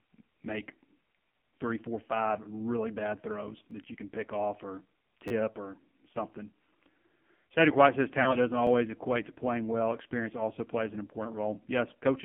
make three, four, five really bad throws that you can pick off or tip or something. Cedric White says talent doesn't always equate to playing well. Experience also plays an important role. Yes, coaching